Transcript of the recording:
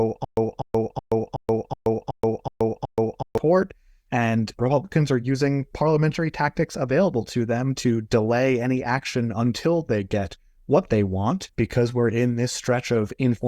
support. And Republicans are using parliamentary tactics available to them to delay any action until they get what they want because we're in this stretch of informal